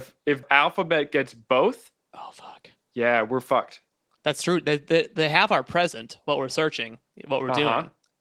if, if Alphabet gets both, oh, fuck. Yeah, we're fucked. That's true. They, they, they have our present, what we're searching, what we're uh-huh. doing.